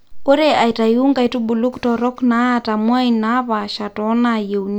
ore aitayu nkaitubulu torok naata muain naapaasha tonaayieuni